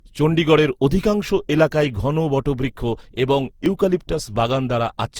চণ্ডীগড়ের অধিকাংশ এলাকাই ঘন বটবৃক্ষ এবং ইউক্যালিপটাস বাগান দ্বারা